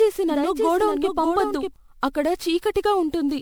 దయచేసి నన్ను గోడౌన్కు పంపొద్దు. అక్కడ చీకటిగా ఉంటుంది.